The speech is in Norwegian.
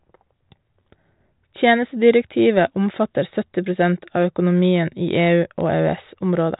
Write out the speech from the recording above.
- Tjenestedirektivet omfatter 70 prosent av økonomien i EU og EØS-området.